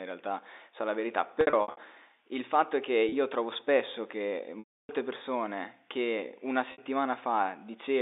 in realtà sa la verità, però il fatto è che io trovo spesso che molte persone che una settimana fa dicevano